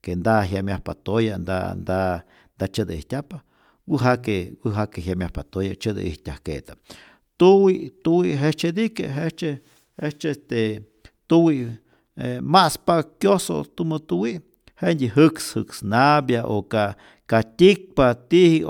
que nta jyamyajpa toya', nta nta tzyätä ijtyajpa, wäjake wäjake jyamyajpa toya, tzyätä ijtyajke'ta, tuwi tuwi jejtzyetike, jejtzye jejtzye este tuwi' e ma'spa'k kyoso tumä tuwi' jentyi jäks jäks'napya o ka ka tyikpa tiji'k